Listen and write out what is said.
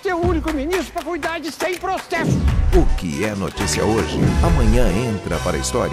ter o um único ministro para cuidar de 100 processos. O que é notícia hoje, amanhã entra para a história.